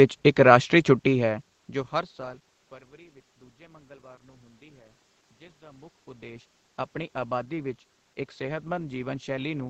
ਵਿੱਚ ਇੱਕ ਰਾਸ਼ਟਰੀ ਛੁੱਟੀ ਹੈ, ਜੋ ਹਰ ਸਾਲ ਫ਼ਰਵਰੀ ਵਿੱਚ ਦੂਜੇ ਮੰਗਲਵਾਰ ਨੂੰ ਹੁੰਦੀ ਹੈ, ਜਿਸ ਦਾ ਮੁੱਖ ਉਦੇਸ਼ ਆਪਣੀ ਆਬਾਦੀ ਵਿੱਚ ਇੱਕ ਸਿਹਤਮੰਦ ਜੀਵਨ ਸ਼ੈਲੀ ਨੂੰ